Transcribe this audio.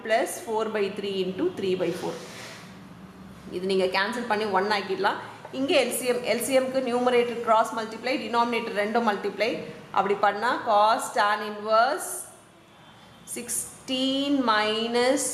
plus four by three into three by four இது நீங்கள் cancel பண்ணி ஒன் ஆக்கிடலாம் இங்கே எல்சிஎம் எல்சிஎம்க்கு நியூமரேட்டர் கிராஸ் மல்டிப்ளை டினாமினேட்டர் ரெண்டும் மல்டிப்ளை அப்படி பண்ணால் cos tan inverse sixteen minus